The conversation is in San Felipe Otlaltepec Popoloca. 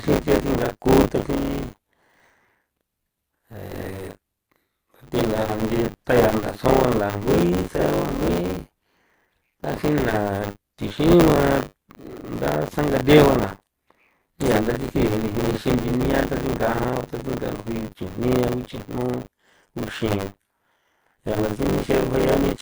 taxin tse tsinga ku tachini tha the la xran nchi tha ya nda suan la nguii se guan ngui tajin la thixin gua ntha sangathe gua la ya nda ntha tsiji ni ji nixi nchi ni'a tatsinga a tatsinga nkjui chujni a uchijno uxin ya la tsin ni xeru ja ya nichja